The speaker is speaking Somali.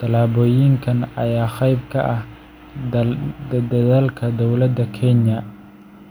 Tallaabooyinkan ayaa qeyb ka ah dadaalka dowladda Kenya.